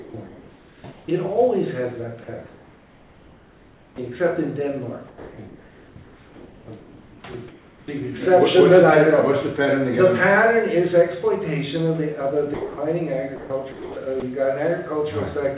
forms, it always has that pattern. I mean, except in Denmark, I think that's the one it's the big exception. What's the, pattern, what's the pattern again? The pattern is exploitation of, the, of a declining agricultural. Uh, you've got an agricultural right. sector